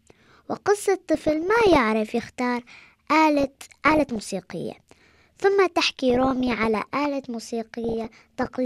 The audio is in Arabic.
وقصة طفل ما يعرف يختار آلة آلة موسيقية ثم تحكي رومي على آلة موسيقية